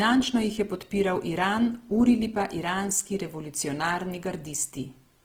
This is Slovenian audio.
Finančno jih je podpiral Iran, urili pa iranski revolucionarni gardisti.